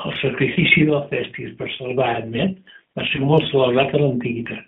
El sacrifici d'Alcestis per salvar Admet va ser molt celebrat a l'antiguitat.